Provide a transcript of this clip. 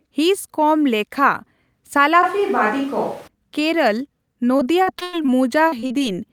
ᱦᱤᱸᱥ ᱠᱚᱢ ᱞᱮᱠᱷᱟ ᱥᱟᱞᱟᱯᱷᱤᱵᱟᱫᱤᱠᱚ (ᱠᱮᱨᱚᱞ ᱱᱚᱫᱣᱭᱟᱛᱩᱞ ᱢᱩᱡᱟᱦᱤᱫᱤᱱ)